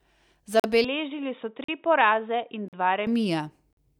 Zabeležili so tri poraze in dva remija.